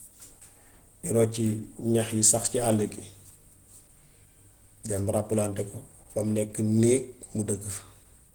rocci ñax yi sax ci àll gi dem ràbblante ko bam nekk néeg mu dëkk f.